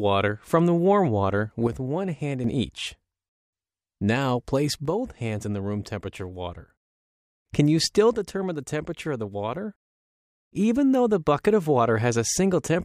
water from the warm water with one hand in each. Now place both hands in the room temperature water. Can you still determine the temperature of the water? Even though the bucket of water has a single